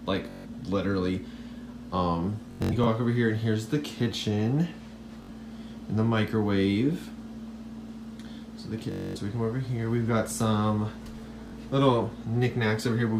like literally um, then you go over here and here's the kitchen and the microwave so the kitchen so we come over here we've got some little knickknacks over here but